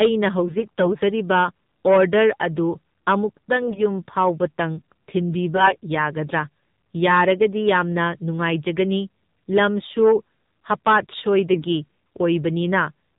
ꯑꯩꯅ ꯍꯧꯖꯤꯛ ꯇꯧꯖꯔꯤꯕ ꯑꯣꯔꯗꯔ ꯑꯗꯨ ꯑꯃꯨꯛꯇꯪ ꯌꯨꯝ ꯐꯥꯎꯕꯇꯪ ꯊꯤꯟꯕꯤꯕ ꯌꯥꯒꯗ꯭ꯔꯥ? ꯌꯥꯔꯒꯗꯤ ꯌꯥꯝꯅ ꯅꯨꯉꯥꯏꯖꯒꯅꯤ, ꯂꯝꯁꯨ ꯍꯥꯄꯥꯠꯁꯣꯏꯗꯒꯤ ꯑꯣꯏꯕꯅꯤꯅ